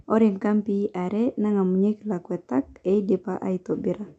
Ore nkambii are nangamunyeki lakwetak eidipaki aitobira.